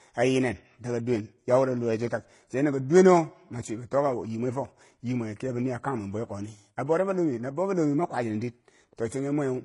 ayi nen daga duwen yau re luwecho tak chia yinen ki duwe neu wo chi- chwibo toka yimwe fo, yimwe kebo nii akang men bwe koni a bore fo lome no bo fo lomere mankwa chinen dir to chonyeu mo